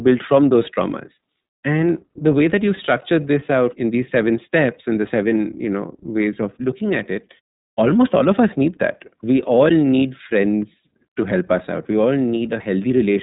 built from those traumas and the way that you've structured this out in these seven steps and the seven, you know, ways of looking at it, almost all of us need that. We all need friends to help us out. We all need a healthy